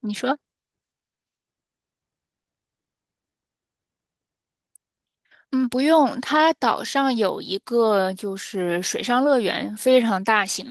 你说，嗯，不用，它岛上有一个就是水上乐园，非常大型